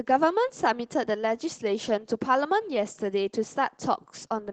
government submitted the legislation to Parliament yesterday to start talks on the